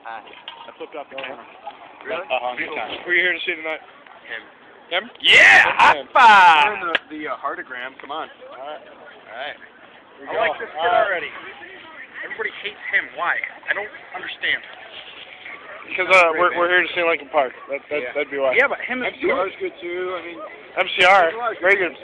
Hi. I flipped off the camera. Really? Uh-huh. Who are you here to see tonight? Him. Cameron? Yeah! High five! the, the uh, heartagram. Come on. All right. All right. I go. like this kid uh, already. Everybody hates him. Why? I don't understand. Because uh, we're, we're here to see Linkin Park. That, that, yeah. That'd be why. Yeah, but him and MCR's good too. I mean, MCR, very good.